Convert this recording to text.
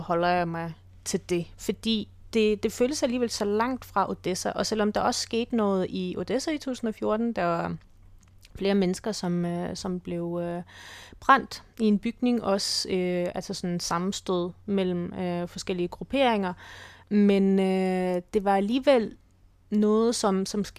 forholder jeg mig til det? Fordi det, det føles alligevel så langt fra Odessa, og selvom der også skete noget i Odessa i 2014, der var flere mennesker, som, øh, som blev øh, brændt i en bygning, også øh, altså sådan sammenstød mellem øh, forskellige grupperinger. Men øh, det var alligevel noget, som, som